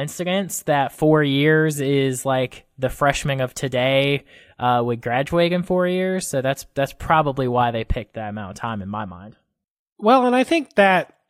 coincidence that four years is like the freshman of today uh, would graduate in four years. So that's that's probably why they picked that amount of time in my mind. Well, and I think that